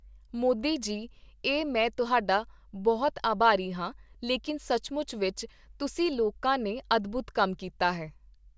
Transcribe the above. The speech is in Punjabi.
ਮੋਦੀ ਜੀ ਇਹ ਮੈਂ ਤੁਹਡਾ ਬਹੁਤ ਆਭਾਰੀ ਹਾਂ, ਲੇਕਿਨ ਸਚਮੁਚ ਵਿੱਚ ਤੁਸੀਂ ਲੋਕਾਂ ਨੇ ਅਦਭੁਤ ਕੰਮ ਕੀਤਾ ਹੈ।